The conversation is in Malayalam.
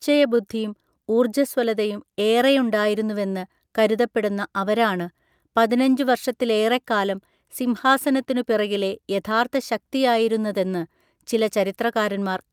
നിശ്‌ചയബുദ്ധിയും ഊർജ്ജസ്വലതയും ഏറെയുണ്ടായിരുന്നുവെന്ന് കരുതപ്പെടുന്ന അവരാണ്, പതിനഞ്ചുവർഷത്തിലേറെക്കാലം സിംഹാസനത്തിനുപിറകിലെ യഥാർത്ഥ ശക്തിയായിരുന്നതെന്ന് ചില ചരിത്രകാരന്മാർ